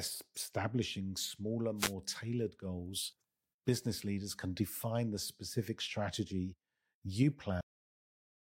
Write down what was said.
establishing smaller, more tailored goals, business leaders can define the specific strategy you plan